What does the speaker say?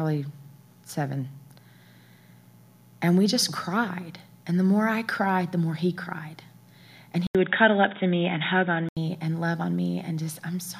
probably seven. And we just cried. And the more I cried, the more he cried. And he would cuddle up to me and hug on me and love on me and just, I'm